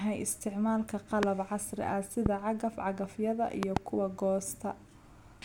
yahay isticmaalka qalab casri ah sida cagaf-cagafyada iyo kuwa goosta.